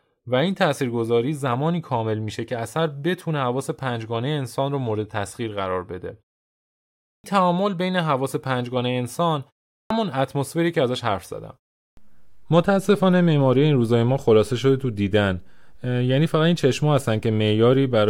و این تاثیرگذاری زمانی کامل میشه که اثر بتونه حواس پنجگانه انسان رو مورد تسخیر قرار بده تعامل بین حواس پنجگانه انسان همون اتمسفری که ازش حرف زدم متاسفانه معماری این روزای ما خلاصه شده تو دیدن یعنی فقط این چشما هستن که میاری